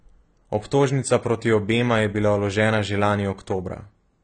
Obtožnica proti obema je bila vložena že lani oktobra.